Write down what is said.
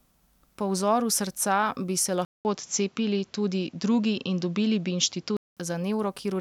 Po vzoru srca bi se lahko odcepili tudi drugi in dobili bi inštitut za nevrokirurgijo,